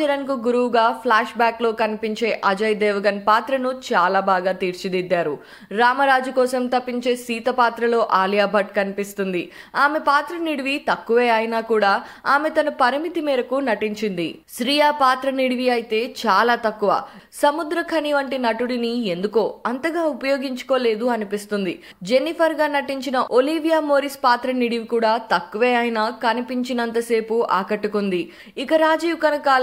చరణ్కు గురువుగా ఫ్లాష్ బ్యాక్లో కనిపించే అజయ్ దేవగన్ పాత్రను చాలా బాగా తీర్చిదిద్దారు రామరాజు కోసం తప్పించే సీత పాత్రలో ఆలియా భట్ కనిపిస్తుంది ఆమె పాత్ర నిడివి తక్కువే అయినా కూడా కూడా ఆమె తన పరిమితి మేరకు నటించింది శ్రియా పాత్ర నిడివి అయితే చాలా తక్కువ సముద్ర ఖని వంటి నటుడిని ఎందుకో అంతగా ఉపయోగించుకోలేదు అనిపిస్తుంది జెన్నిఫర్ గా నటించిన ఒలివియా మోరిస్ పాత్ర నిడివి కూడా తక్కువే అయినా కనిపించినంతసేపు ఆకట్టుకుంది ఇక రాజీవ్ కనకాల